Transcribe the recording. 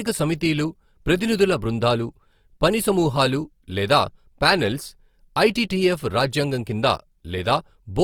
సమితిలు, ప్రతినిధుల బృందాలు, పని సమూహాలు లేదా ప్యానెల్స్ ఐటిటిఎఫ్ రాజ్యాంగం కింద లేదా